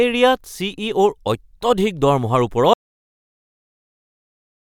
এৰিয়াত চিইঅ’-ৰ অত্যধিক দৰমহাৰ ওপৰত ক্ষুব্ধ